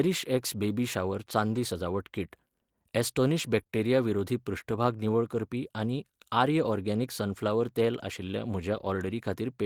CherishX baby shower चांदी सजावट kit, Astonish bacteria विरोधी पृष्ठभाग निवळ करपी आनी आर्य ऑरगॅनिक सनफ्लावर तेल आशिल्ल्या म्हज्या ऑर्डरी खातीर